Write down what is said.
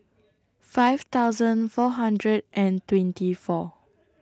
five thousand four hundred and twenty four